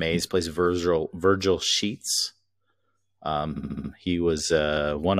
Mays plays Virgil Virgil Sheets. Um, he was uh, won